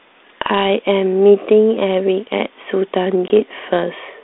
I am meeting Eric at Sultan Gate first